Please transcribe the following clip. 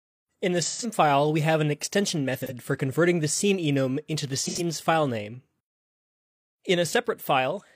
In the same file, we have an extension method for converting the scene enum into the scene's file name. In a separate file,